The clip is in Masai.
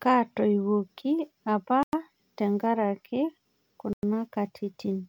Katoiwuoki apa tenkaraki kuna katitin